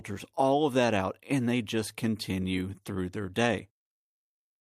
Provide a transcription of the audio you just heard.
filters all of that out and they just continue through their day.